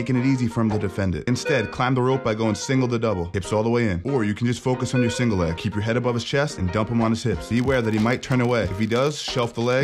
making it easy for him to defend it. Instead, climb the rope by going single to double, hips all the way in. Or you can just focus on your single leg. Keep your head above his chest and dump him on his hips. Be aware that he might turn away. If he does, shelf the leg,